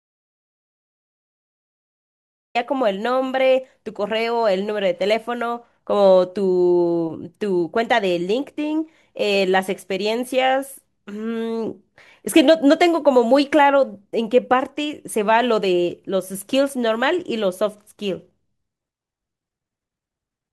seguiría como el nombre, tu correo, el número de teléfono, como tu, tu cuenta de LinkedIn, eh, las experiencias. mm, es que no, no tengo como muy claro en qué parte se va lo de los skills normal y los soft skills.